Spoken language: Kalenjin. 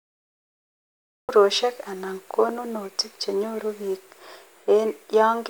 Kaberurosiek anan konunitik chenyoru bik en